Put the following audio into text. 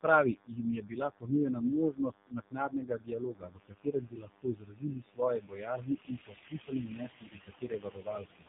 pravi, jim je bila ponujena možnost naknadnega dialoga, v katerem bi lahko izrazili svoje bojazni in poskušali vnesti nekatere varovalke.